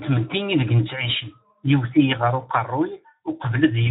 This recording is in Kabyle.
tmetti ideg nettɛici yewwet-iyi ɣer uqerruy uqbel ad iyi-iwet